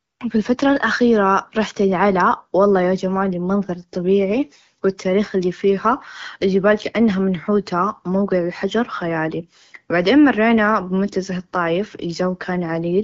في الفتره الأخيره رحت العلاء و الله ياچمال المنظر الطبيعي و التاريخ الي فيها الچبال كإنها منحوته موقع الحچر خيالي بعدين مرينا بمنتزه الطايف الچو كان عليل